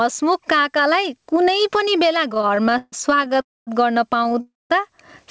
हँसमुख काकालाई कुनै पनि बेला घरमा स्वागत गर्न पाउँदा